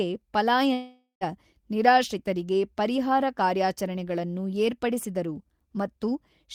ಪಲಾಯನ ನಿರಾಶ್ರಿತರಿಗೆ ಪರಿಹಾರ ಕಾರ್ಯಾಚರಣೆಗಳನ್ನು ಏರ್ಪಡಿಸಿದರು ಮತ್ತು